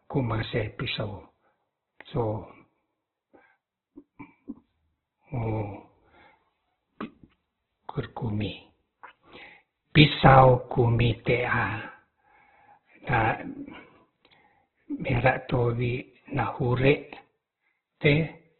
kumase pisau so mo purkumi pisau kumi te' mera towi nahure te